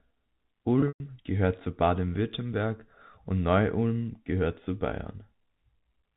Ulm gehört zu Baden-Württemberg und Neu-Ulm gehört zu Bayern.